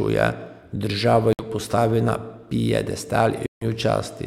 država ju postavi na piedestal ju časti.